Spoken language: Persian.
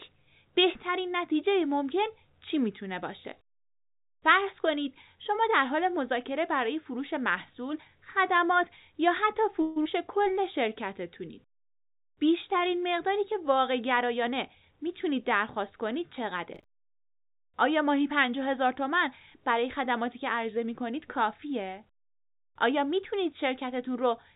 بهترین نتیجه ممکن چی میتونه باشه؟ فرض کنید شما در حال مذاکره برای فروش محصول، خدمات یا حتی فروش کل شرکتتونید. بیشترین مقداری که واقع گرایانه میتونید درخواست کنید چقدره؟ آیا ماهی 50 هزار تومن برای خدماتی که عرضه میکنید کافیه؟ آیا میتونید شرکتتون رو